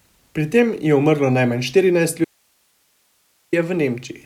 Pri tem je umrlo najmanj štirinajst štirje v Nemčiji.